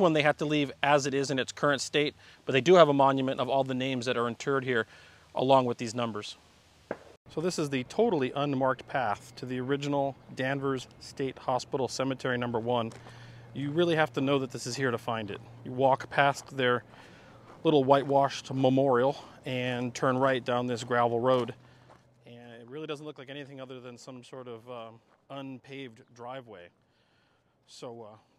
one they had to leave as it is in its current state, but they do have a monument of all the names that are interred here along with these numbers. So this is the totally unmarked path to the original Danvers State Hospital Cemetery number one. You really have to know that this is here to find it. You walk past their little whitewashed memorial and turn right down this gravel road. And it really doesn't look like anything other than some sort of um, unpaved driveway. So uh,